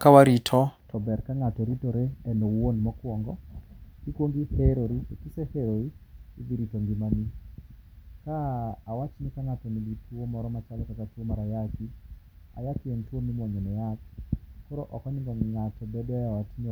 ka warito to ber ka ng'ato ritore owuon mokuongo. Ikuongo iherori, kise herori to idhi rito ngimani. Ah awach ni ka ng'ato nigi tuo moro machalo kaka tuo mar ayaki. Ayaki en tuo mimuonyone yath, koro ok onego ng'ato bedo e ot ni